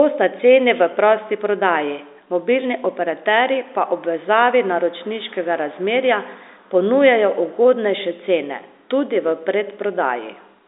sta ceni v prosti prodaji, mobilni operaterji pa ob vezavi naročniškega razmerja ponujajo ugodnejše cene, tudi v predprodaji.